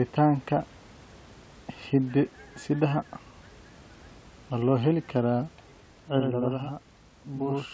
Baaritaanka hidde-sidaha ma loo heli karaa ciladaha Buschke